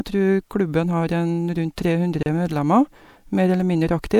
trur klubben har en rundt tre hundre medlemmer, mer eller mindre aktiv.